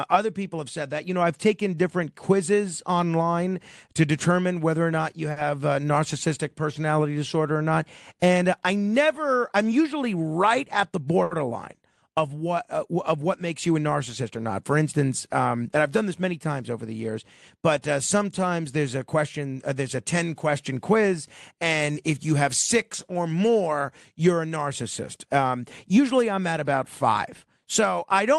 other people have said that. You know, I've taken different quizzes online to determine whether or not you have narcissistic personality disorder or not. And I never, I'm usually right at the borderline of what uh, of what makes you a narcissist or not. For instance, um, and I've done this many times over the years, but uh, sometimes there's a question, uh, there's a ten question quiz, and if you have six or more, you're a narcissist. Um, usually, I'm at about five. So I don't